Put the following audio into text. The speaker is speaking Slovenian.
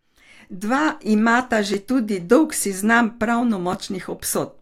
Dva imata že tudi dolg seznam pravnomočnih obsodb.